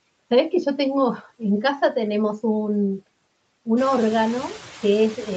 ¿sabés que yo tengo, en casa tenemos un un órgano que es,